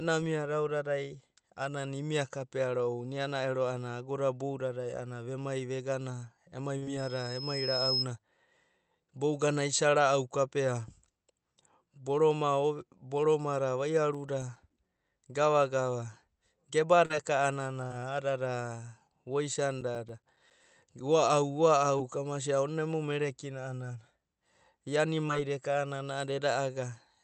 Ena mia da as dadai a’anana ia mia kapea roa’va emai mia da emai ebo da baganai isara’au, boroma da, gebada ekananai voisanida va’au, emu merekina eka’ananai ianaimaida eka ananai eda agapura,